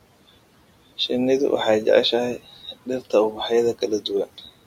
Shinnidu waxay jeceshahay dhirta ubaxyada kala duwan.